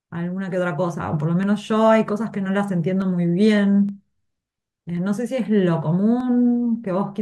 alguna que otra cosa, o por lo menos yo hay cosas que no las entiendo muy bien. Eh, No sé si es lo común, que vos